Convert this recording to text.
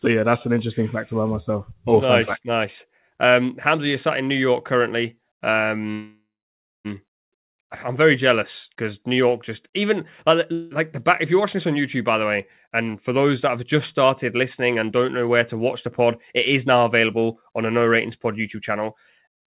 so yeah, that's an interesting fact about myself. Oh, nice, nice. Um, Hamza, you're sat in New York currently. Um, I'm very jealous because New York just even like, like the back. If you're watching this on YouTube, by the way, and for those that have just started listening and don't know where to watch the pod, it is now available on a No Ratings Pod YouTube channel